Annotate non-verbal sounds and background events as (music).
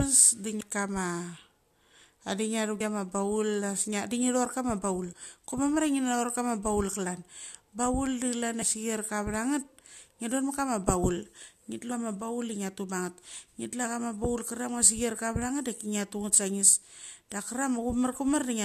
pes da ngith kama (unintelligible) ngiachu giama baul choi mamar cha rorth kama banl klan. Baulde de chlan chia sekirka vranag nget. Ange don mit kama baul ngeth cha ma baul te ngiata ma nget. (unintelligible) chama baul charang ma sekirk vranget de ngaitu nget sa nges da charang ma chumar chumar de